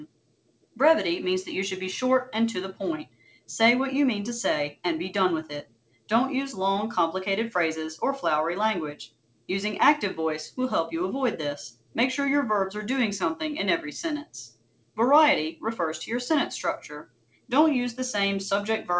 Brevity means that you should be short and to the point. Say what you mean to say and be done with it. Don't use long, complicated phrases or flowery language. Using active voice will help you avoid this. Make sure your verbs are doing something in every sentence. Variety refers to your sentence structure. Don't use the same subject-verb-object